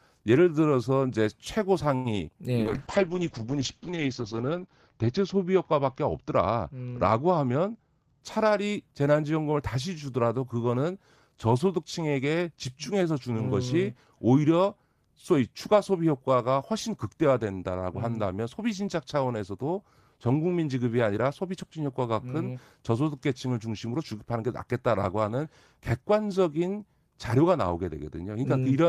예를 들어서 이제 최고 상위 네. 이거 8분위, 9분위, 10분위에 있어서는 대체 소비 효과밖에 없더라라고 음. 하면 차라리 재난지원금을 다시 주더라도 그거는 저소득층에게 집중해서 주는 음. 것이 오히려 소위 추가 소비 효과가 훨씬 극대화된다라고 음. 한다면 소비 진작 차원에서도 전 국민 지급이 아니라 소비 촉진 효과가 큰 음. 예. 저소득 계층을 중심으로 주급하는 게 낫겠다라고 하는 객관적인 자료가 나오게 되거든요. 그러니까 음. 이런